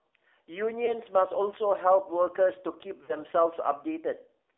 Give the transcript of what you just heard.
unions must also help workers to keep themselves updated